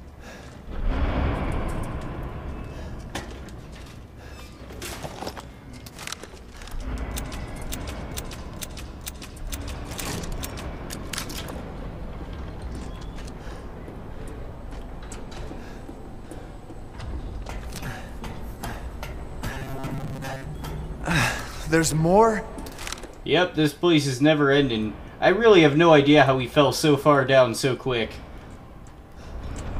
There's more? Yep, this place is never ending. I really have no idea how we fell so far down so quick.